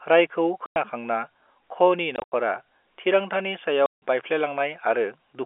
रायखौ खोनाखांना, ख'नि नख'रा थिरांथानि सायाव बायफ्लेलांनाय आरो